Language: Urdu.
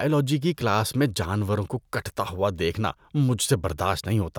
بائیولوجی کی کلاس میں جانوروں کو کٹتا ہوا دیکھنا مجھ سے برداشت نہیں ہوتا۔